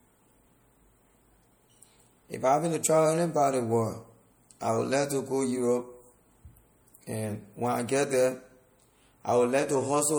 if I having to travel any part of ley world I will like to go europe and when I get the I will like to hustle